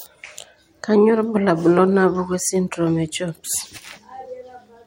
Kainyio irbulabul onaapuku esindirom eCHOPS?